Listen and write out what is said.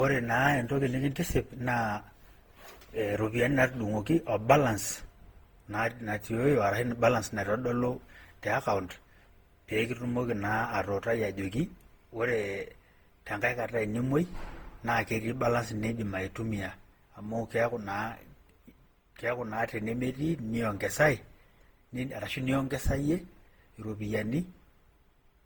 ore naa entoki nikintiship, naa iropiyiani natudung'oki,o balance natioyo arashu balance naitodolu, te account pee kitumoki naa atuuutai ajoki, ore tenkae kata enimuoi naa ketii balance nidim tumia amu, keeku na tenemetii niongesae ashu niongesayie iropiyiani